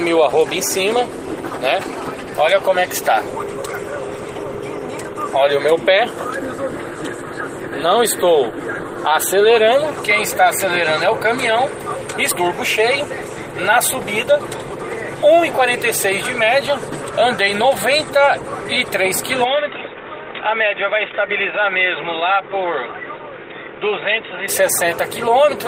mil arroba em cima, né? Olha como é que está. Olha o meu pé. Não estou acelerando, quem está acelerando é o caminhão. Estou turbo cheio na subida, 1,46 de média Andei 93 quilômetros. A média vai estabilizar mesmo lá por 260 quilômetros.